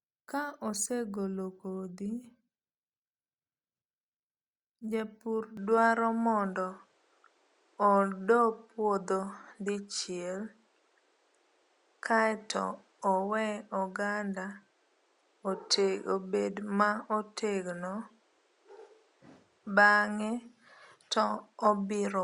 Ka osegolo kodhi, japur dwaro mondo odo puodho dichiel. Kaeto owe oganda obed ma otegno bang'e to obiro